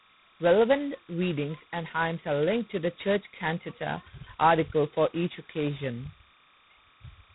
Relevant readings and hymns are linked to the church cantata article for each occasion.